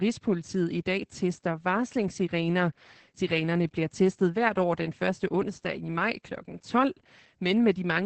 Rigspolitiet i dag tester varslingssirener. Sirenerne bliver testet hvert år den første onsdag i maj kl. 12, men med de mange